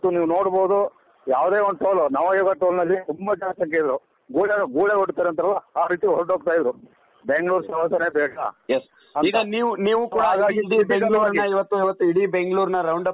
ನೀವು ನೋಡ್ಬೋದು ಯಾವುದೇ ಒಂದು ಟೋಲು ಟೋಲ್ ನಲ್ಲಿ ತುಂಬಾ ಜನ ಸಂಖ್ಯೆ ಇದ್ರು ಗೂಳೆ ಗೂಳೆ ಹೊಡ್ತಾರೆ ಅಂತ ಆ ರೀತಿ ಹೊರಟೋಗ್ತಾ ಇದ್ರು ಬೆಂಗಳೂರು ಪ್ರವಾಸನೇ ಬೇಡ ಈಗ ನೀವು ನೀವು ಕೂಡ ಇಡೀ ಬೆಂಗಳೂರನ್ನ ಇವತ್ತು ಇವತ್ತು ಇಡೀ ಬೆಂಗಳೂರನ್ನ ರೌಂಡ್